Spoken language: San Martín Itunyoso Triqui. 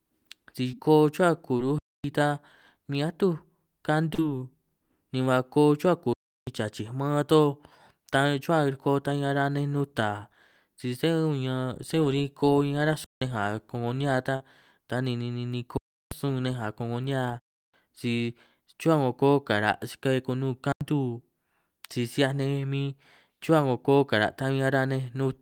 si koo chuhua kuruj ta min atuj kantu ni ba koo chuhua kuruj chachij man toj ta chuhua koo ta ñan ara nej nuta, si sé uñan sé orin koo huin aráj nej nga 'ngo nihia ta, ni ni ni koo sun nej ko'ngo nihia si chuhua 'ngo koo kara' si ka'hue kunu kantu, si si 'hiaj nej huin chuhua 'ngo koo kara' ta huin araj nej nuta